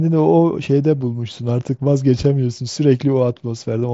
o şeyde bulmuşsun. Artık vazgeçemiyorsun. Sürekli o atmosferde